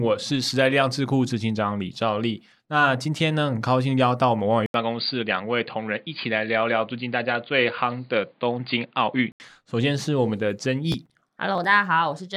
》，我是时代力量智库执行长李兆立。那今天呢，很高兴邀到我们王婉玉办公室两位同仁一起来聊聊最近大家最夯的东京奥运。首先是我们的争议，Hello，大家好，我是争